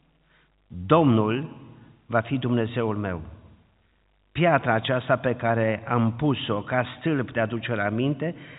Domnul va fi Dumnezeul meu. Piatra aceasta pe care am pus-o ca stâlp de aducere aminte